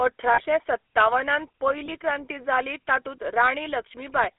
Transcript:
अठराशें सत्तावनान पयली क्रांती जाली तातूंत राणी लक्ष्मीबाय